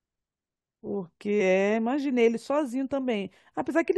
Porque é, imaginei ele sozinho também. Apesar que